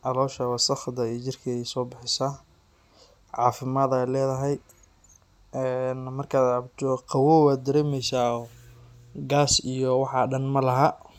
calosha wasaqda iyo jirka ay kasobixisaah. Cafimad ay ledahay, ee markad cabto qawow ad daremeysaah oo gas iyo waxa dhan malaha.